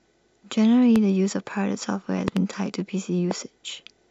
generally the use of pirated software has been tied to P C usage